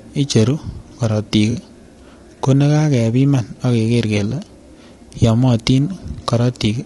icheru korotik ko nagakepiman ak keger kele yomotin korotik